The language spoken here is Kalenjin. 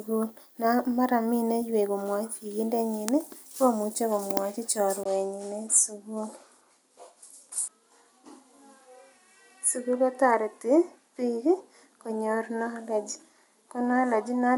sukul non mara mi neywei komwoi sigindet komuche komwoi chorwetnyin en sukul. Sukul kotoreti biik ih konyor [knowledge cs] ko knowledge inoton